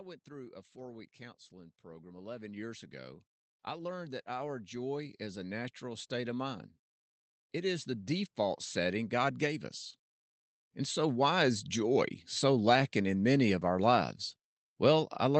went through a four week counseling program 11 years ago, I learned that our joy is a natural state of mind. It is the default setting God gave us. And so, why is joy so lacking in many of our lives? Well, I